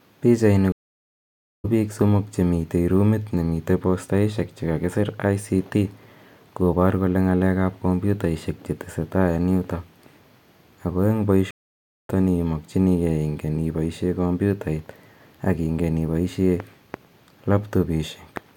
Pichani piik somok che mitei rumit ne mitei postaishek che kakisir ICT kopar kole ng'alek ap kompyutaishek che tese tai en yutok. Ago eng eng' poishonitoni imakcjinigei ingen ipaishe kompyutait aki ngen ipaishe laptopishek.